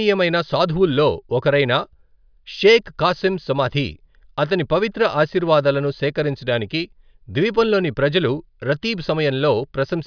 సాధువుల్లో ఒకరైన షేక్ కాసిం సమాధి, అతని పవిత్ర ఆశీర్వాదాలను సేకరించడానికి ద్వీపంలోని ప్రజలు రతీబ్ సమయంలో